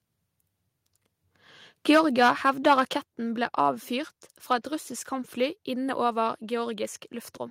Georgia hevder raketten ble avfyrt fra et russisk kampfly inne over georgisk luftrom.